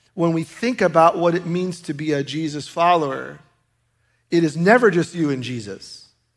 When we think about what it means to be a Jesus follower, it is never just you and Jesus.